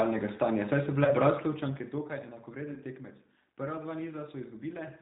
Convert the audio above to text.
realnega stanja, saj so bile Braslovčanke dokaj enakovreden tekmec, prva dva niza so izgubile,